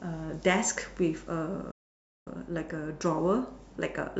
err desk with a like a drawer like a